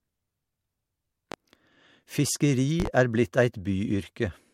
Fiskeri er blitt eit byyrke.